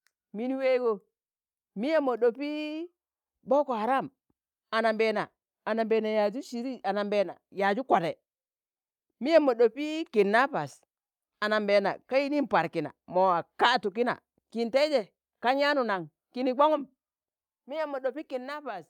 min weego, miyem mo ɗopi ɓokoharam, anambeena, anambeena yaazu siri anambeena yazu kwade, miyam mo ɗopi kidnapas, anambeena ka yinin par kina mo waa ka̱tu kina kin tẹiji kan yaanụ naṇ? kini kọṇgọm, miyem mọ ɗopi kidnapas